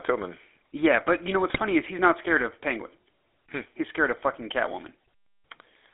Tobin. Yeah, but you know what's funny is he's not scared of Penguin. Hmm. He's scared of fucking Catwoman.